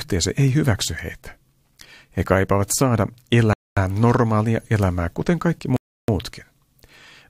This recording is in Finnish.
yhteisö ei hyväksy heitä. He kaipaavat saada elää normaalia elämää, kuten kaikki muutkin.